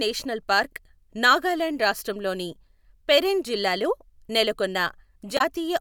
national park Nagaland రాష్ట్రంలోని పెరెన్ జిల్లాలో నెలకొన్న జాతీయ